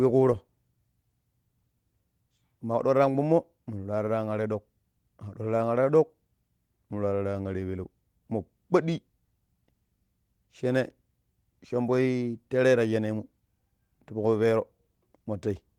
ƙuuro ma ƙpaduƙo tere angbummo nwra. Tere an areɗoƙ ma kwadugo tere an are duk mura tere an are peleu mo ƙpa̱di shene shomboi tere ta shenemu ta foƙ pipero mo tei.